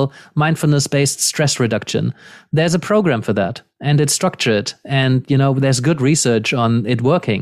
mindfulness based stress reduction, there's a program for that and it's structured. And, you know, there's good research on it working.